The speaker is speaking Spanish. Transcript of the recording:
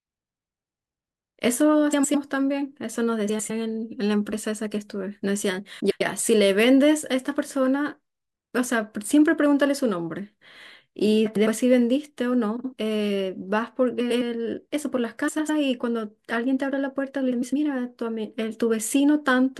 Eso hacíamos también, eso nos decían en, en la empresa esa que estuve. Nos decían, ya, si le vendes a esta persona, o sea, pr- siempre pregúntale su nombre. Y después si vendiste o no, eh, vas por el- eso por las casas y cuando alguien te abre la puerta le dice, mira, tu, ami- el, tu vecino tanto